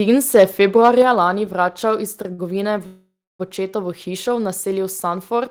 se je februarja lani vračal iz trgovine v očetovo hišo v naselju Sanford